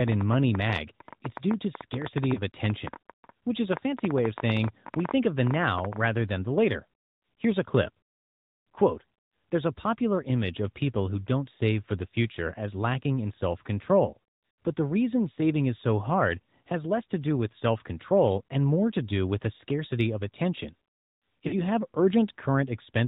in Money Mag, it's due to scarcity attention, which is a fancy way of saying we think of the now rather than the later. Here's a clip. Quote, there's a popular image of people who don't save for the future as lacking in self-control. But the reason saving is so hard has less to do with self-control and more to do with a scarcity of attention. If you have urgent current expenses